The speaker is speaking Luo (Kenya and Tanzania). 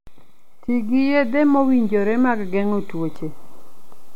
Ti gi yedhe mowinjore mag geng'o tuoche.